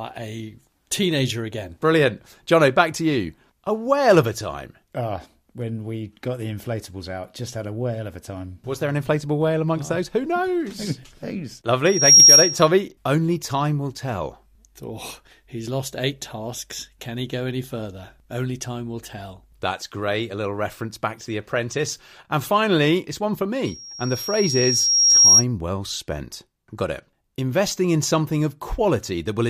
a teenager again. Brilliant. Jono, back to you. A whale of a time. Ah, when we got the inflatables out, just had a whale of a time. Was there an inflatable whale amongst oh. those? Who knows? Who knows? Lovely. Thank you, Johnny. Tommy, only time will tell. Oh, He's lost eight tasks. Can he go any further? Only time will tell. That's great. A little reference back to The Apprentice. And finally, it's one for me. And the phrase is time well spent. Got it. Investing in something of quality that will